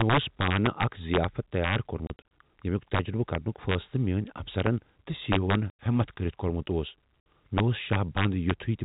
اوس پانہ اکھ ضیافت تیار کوٚرمت ییٚمیک تجربہٕ کرنُک فیصلہٕ میٲنۍ افسرن تہٕ سی ایٖ اٗو ہن ہمت کٔرتھ کوٚرمت اوس مےٚ اوس شاہ بنٛد یتھے